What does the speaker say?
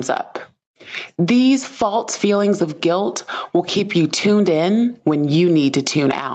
up. These false feelings of guilt will keep you tuned in when you need to tune out.